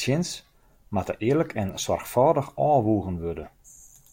tsjins moatte earlik en soarchfâldich ôfwoegen wurde.